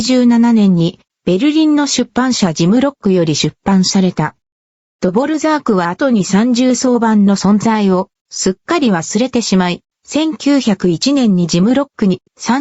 年に、ベルリンの出版社ジムロックより出版された。ドボルザークは後に三重奏版の存在をすっかり忘れてしまい、1901年にジムロックに